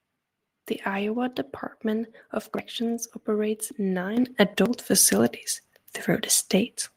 The Iowa Department of Corrections operates nine adult facilities through the state.